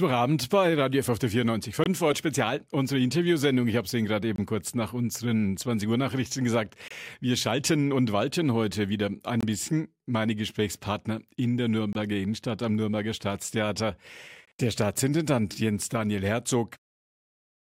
Mittwochabend bei Radio F auf der 94.5 Wort Spezial, unsere Interviewsendung. Ich habe es Ihnen gerade eben kurz nach unseren 20 Uhr Nachrichten gesagt. Wir schalten und walten heute wieder ein bisschen meine Gesprächspartner in der Nürnberger Innenstadt am Nürnberger Staatstheater. Der Staatsintendant Jens Daniel Herzog, Ballettdirektor